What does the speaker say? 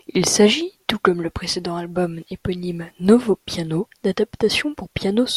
Il s'agit, tout comme le précèdent album éponyme Novö Piano, d'adaptations pour piano